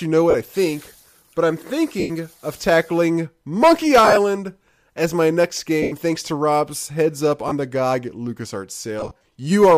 you know what I think, but I'm thinking of tackling Monkey Island as my next game thanks to Rob's heads up on the GOG LucasArts sale. You are